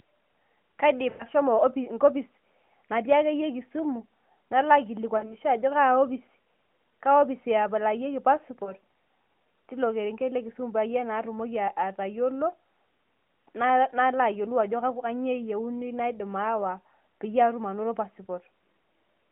Kaidim ashomo enkopis natii akeyie kisumu, nalo aikilikwanisho ajo ka opis eaplayieki passport tilo kerenket le kisumu, patumoki atayiolo, nalo ayiolou ajo kanyioo eyieuni naidim aawa, peyie atum anoto pasipot.